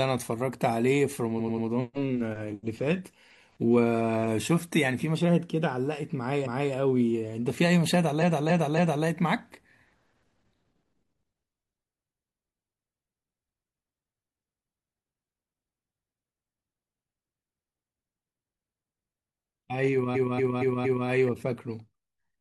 انا اتفرجت عليه في رمضان آه، اللي فات وشفت يعني في مشاهد كده علقت معايا قوي انت في اي مشاهد علقت معاك؟ ايوه ايوه فاكره